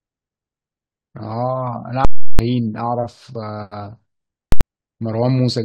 اه انا شاهين اعرف آه مروان موسى